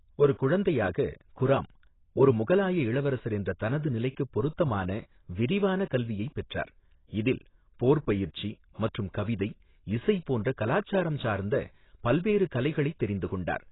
ஒரு குழந்தையாக, குராம் ஒரு முகலாய இளவரசர் என்ற தனது நிலைக்கு பொருத்தமான விரிவான கல்வியைப் பெற்றார், இதில் போர் பயிற்சி மற்றும் கவிதை, இசை போன்ற கலாசாரம் சார்ந்த பல்வேறு கலைகளைத் தெரிந்துகொண்டார்,